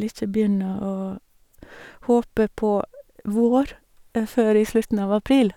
ikke begynne å håpe på vår før i slutten av april.